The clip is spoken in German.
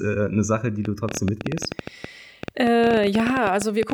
äh, eine Sache, die du trotzdem mitgehst? Äh, ja, also wir gucken